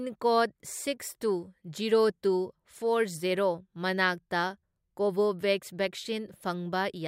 code six two zero two four zero ꯃꯅꯥꯛꯇ Covovax vaccine ꯐꯪꯕ